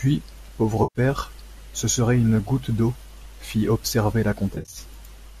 puis, pauvre père, ce serait une goutte d'eau, fit observer la comtesse.